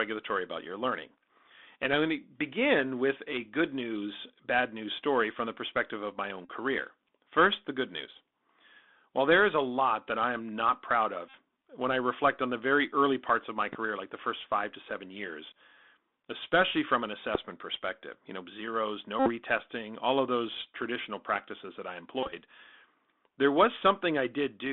regulatory about your learning. And I'm going to begin with a good news, bad news story from the perspective of my own career. First, the good news. While there is a lot that I am not proud of when I reflect on the very early parts of my career, like the first five to seven years, especially from an assessment perspective, you know, zeros, no retesting, all of those traditional practices that I employed, there was something I did